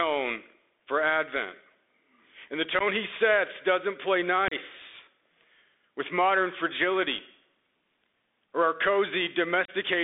tone for Advent. And the tone he sets doesn't play nice with modern fragility or our cozy, domesticated